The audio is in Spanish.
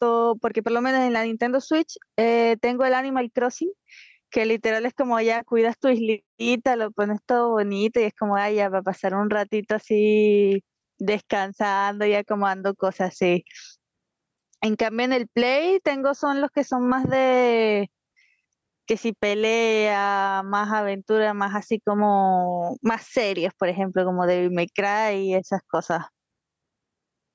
porque por lo menos en la Nintendo Switch eh, tengo el Animal Crossing que literal es como ya cuidas tu islita, lo pones todo bonito y es como, ay, ya va a pasar un ratito así descansando y acomodando cosas así. En cambio en el Play tengo son los que son más de que si pelea, más aventura, más así como más serios, por ejemplo, como Devil May Cry y esas cosas.